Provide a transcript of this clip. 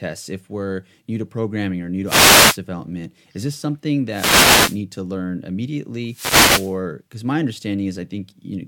tests if we're new to programming or new to ios development is this something that we need to learn immediately or because my understanding is i think you know,